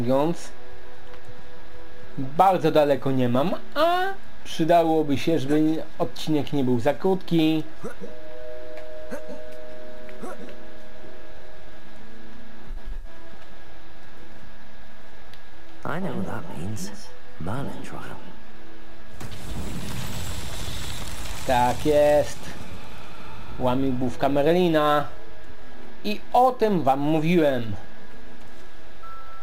mówiąc bardzo daleko nie mam, a przydałoby się, żeby odcinek nie był za krótki. I know what that means. Merlin trial. Tak jest. Łamigłówka Merlina. I o tym wam mówiłem.